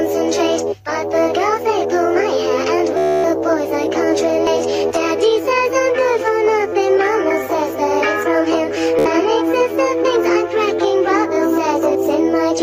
concentrate.